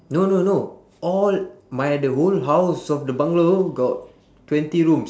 no no no all my the whole house of the bungalow got twenty rooms